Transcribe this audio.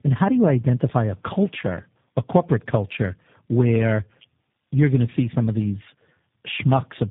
and how do you identify a culture? a corporate culture where you're going to see some of these schmucks